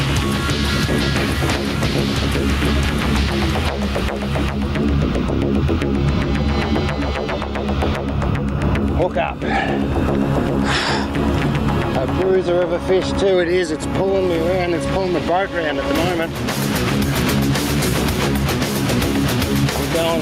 cruiser of a fish too. It is, it's pulling me around, it's pulling the boat around at the moment. We're going